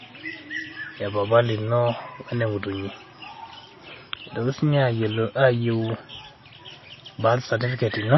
epapa lino wene ng'utunyi itokini sininye ayieu birth certificate ino